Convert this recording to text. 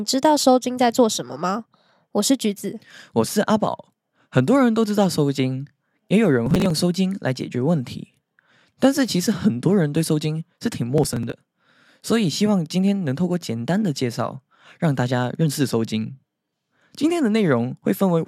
知道收金在做什么吗？我是橘子，我是阿宝。很多人都知道收金，也有人会利用收金来解决问题。但是其实很多人对收金是挺陌生的，所以希望今天能透过简单的介绍，让大家认识收金。今天的内容会分为